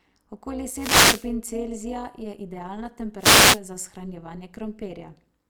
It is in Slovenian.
Okoli sedem stopinj Celzija je idealna temperatura za shranjevanje krompirja.